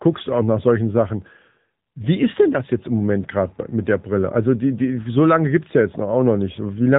guckst du auch nach solchen Sachen. Wie ist denn das jetzt im Moment gerade mit der Brille? Also die, die, so lange gibt es ja jetzt noch, auch noch nicht. Wie lange